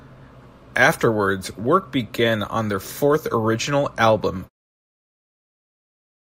Afterwards work began on their fourth original album "Atomic Heart".